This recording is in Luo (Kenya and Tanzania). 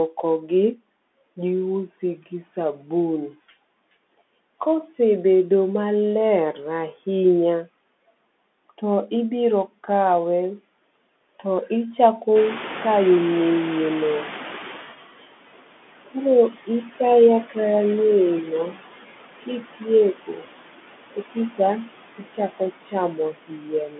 luokogi usi gi sabun. Ka osebedo maler ahinya to ibiro kawe to ichako kayo ng'eyeno. Koro ikaye akaya ng'eyeno kitieko koro eka ichako chamo iyeno